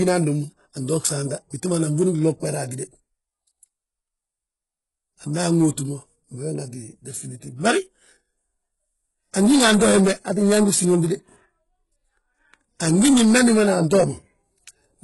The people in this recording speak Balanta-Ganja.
hando mo, anto gsaanta biti man bun glo gber hatide, nda aŋóodti mo mbo we ŋati definitif. Bari hína anto hembe aa ttin yaanti fsíŋanti de, angí ngi nnan dimbana anto ma.